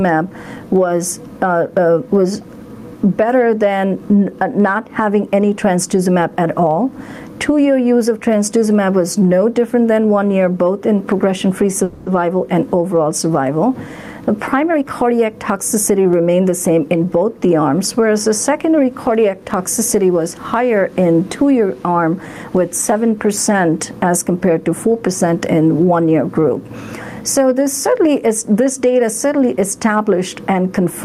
was uh, uh, was better than not having any trastuzumab at all Two-year use of trastuzumab was no different than one year, both in progression-free survival and overall survival. The primary cardiac toxicity remained the same in both the arms, whereas the secondary cardiac toxicity was higher in two-year arm with 7% as compared to 4% in one-year group. So this certainly is this data certainly established and